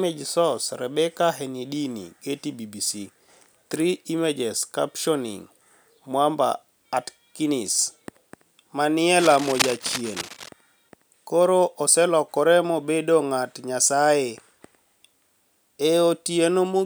Image source, Rebecca Henidini / Getty / BBC Three Image captioni Mwamba Atkinis, ma ni e lamo jachieni, koro oselokore mobedo nig'at niyasaye. E otieno